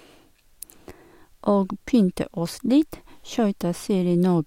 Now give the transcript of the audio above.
- Og pynte oss litt, skyter Siri Nordby